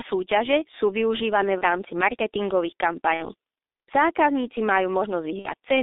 súťaže sú využívané rámci marketingových kampaní. Zákazníci majú možnosť vyhrať ceny,